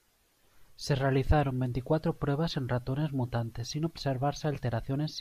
Se realizaron veinticuatro pruebas en ratones mutantes sin observarse alteraciones